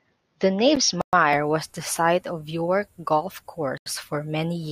The Knavesmire was the site of York Golf course for many